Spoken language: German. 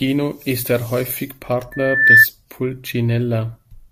ist er häufig Partner des Pulcinella.